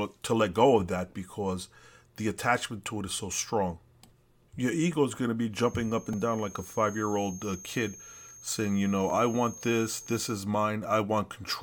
to let go of that because the attachment to it is so strong. Your ego is going to be jumping up and down like a five year old uh, kid saying, you know, I want this, this is mine, I want